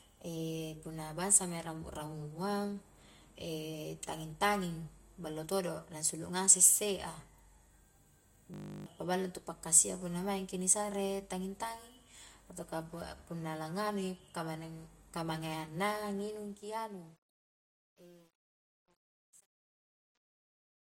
punna bangsa mae ramu-ramuang, tanging-tanging ballo todo, nansulu ngase se'a tappa ballo intu pakkasia a punna maingki ni sare tanging-tanging atauka punna langanui kamangeang na nginungki anu ile mixagrip flu dan batuk.